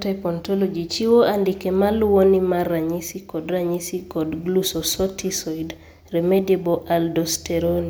Ontology chiwo andike ma luwoni mar ranyisi kod ranyisi mag Glucocorticoid remediable aldosteronism.